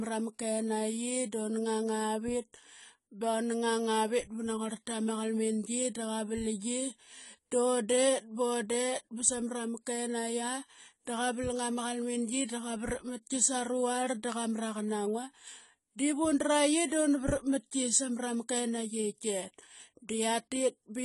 ma kenaqi duna ngang avit ba una ngang avit ba naquarl tama qalmingi da qavalaingi, dun det ba un det ba samara ma kenaqia da qa valang ama qalmingi da qa varap matki saruarl da qa mra qan aa ngua, divun dra qi duna varapmatki samra ma kenaqi i ket. Da qia tit ba